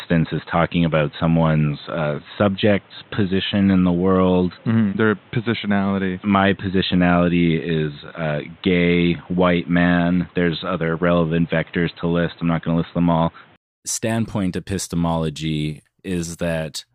instance is talking about someone's uh, subject's position in the world. Mm-hmm, their positionality. My positionality is gay, white man. There's other relevant vectors to list. I'm not going to list them all. Standpoint epistemology is that